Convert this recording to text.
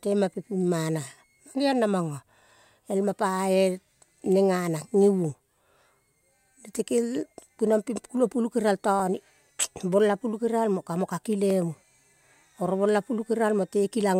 mape ping mana ah. Mangeong na mamgo elma pa-e neng ganang geinong ne te kel keriong ping palei kerial tone bola pala kerial mo ka mo kakile mo oro bola pulu kerial mo tekilang